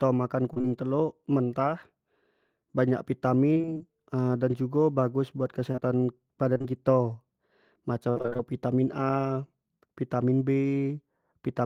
makan kuning telok mentah banyak vitamin dan jugo bagus buat kesehatn badan kito, macam ado vitamin a, vitamin b, vitamin